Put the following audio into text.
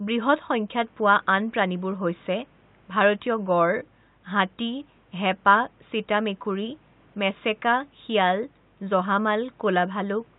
বৃহৎ সংখ্যাত পোৱা আন প্ৰাণীবোৰ হৈছে ভাৰতীয় গঁড়, হাতী, হেপা, চিতা মেকুৰী, মেচেকা, শিয়াল, জহামাল, ক'লা ভালুক,